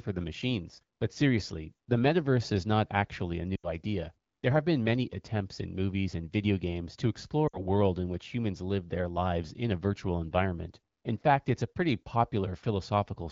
for the machines. But seriously, the metaverse is not actually a new idea. There have been many attempts in movies and video games to explore world in which humans live their lives in a virtual environment. In fact, it's a pretty popular philosophical